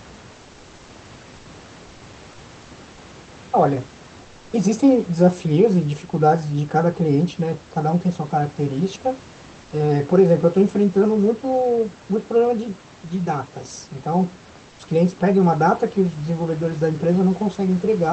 Olha, existem desafios e dificuldades de cada cliente, né? Cada um tem sua característica, É, Por exemplo, eu estou enfrentando muito, muito problema de, de datas. Então, os clientes pedem uma data que os desenvolvedores da empresa não conseguem entregar